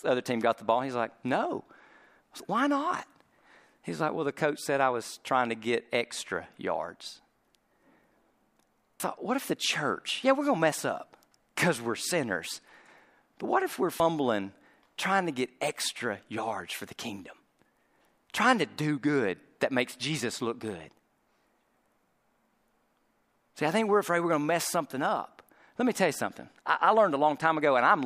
the other team got the ball. He's like, no. I was why not? He's like, well, the coach said I was trying to get extra yards. thought, what if the church, yeah, we're going to mess up because we're sinners, but what if we're fumbling trying to get extra yards for the kingdom? Trying to do good that makes Jesus look good. See, I think we're afraid we're going to mess something up. Let me tell you something. I, I learned a long time ago, and I'm